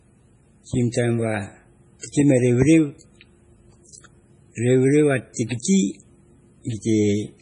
sim time are revrew revrew atem at tigati gite